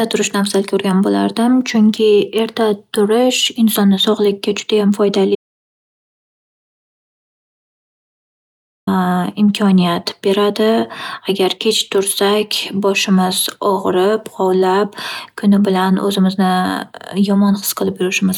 turishni afzal ko'rgan bo'lardim, chunki erta turish insonni sog'ligiga juda foydali imkoniyat beradi. Agar kech tursak, boshimiz og'rib, g'ovlab kuni bilan o'zimizni yomon his qilib yurishimiz